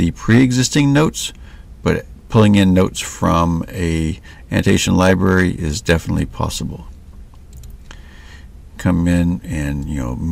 the pre-existing notes, but pulling in notes from a annotation library is definitely possible. Come in and you know